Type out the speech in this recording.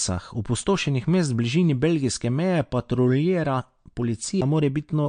opustošenih mest v bližini belgijske meje patruljira policija, morebitno